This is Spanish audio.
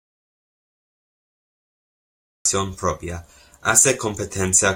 germinación propia, hace competencia